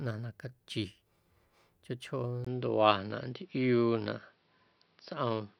ꞌnaⁿ na cachi chjoo chjoo nntuanaꞌ nntꞌiuunaꞌ tsꞌom.